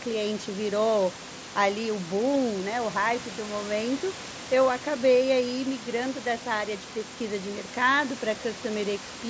cliente, virou ali o boom, né? O hype do momento, eu acabei aí migrando dessa área de pesquisa de mercado para Customer